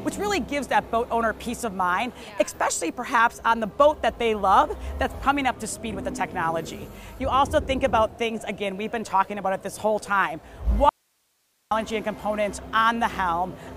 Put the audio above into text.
which really gives that boat owner peace of mind, yeah. especially perhaps on the boat that they love that's coming up to speed with the technology. You also think about things, again, we've been talking about it this whole time. What technology and components on the helm,